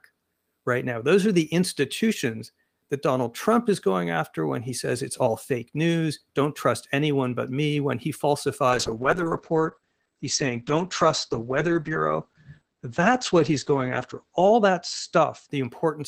right now. Those are the institutions that Donald Trump is going after when he says it's all fake news, don't trust anyone but me, when he falsifies a weather report. He's saying, don't trust the Weather Bureau. That's what he's going after. All that stuff, the important